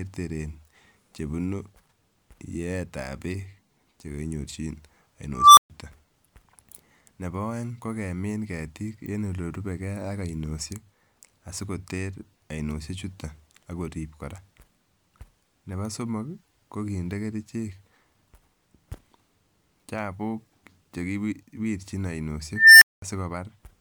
cheterteren chebunu yeet ab beek chekinyorchi oinoshek chuton, nebo oeng ko kemin ketik en olebo oinoshek asikoter oinoshek chuton ak korib Koraa, nebo somok kii ko kinde kerichek chabuuk chekiwirchi oinoshek asikobar